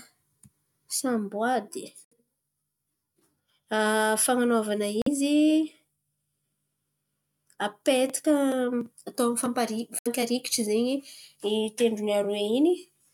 samboady fan̈anaovana izy apetaka atao famparikitry fankarikitry zen̈y i tendrony aroe in̈y.